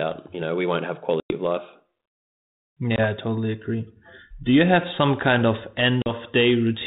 out. You know we won't have quality of life. Yeah, I totally agree do you have some kind of end of day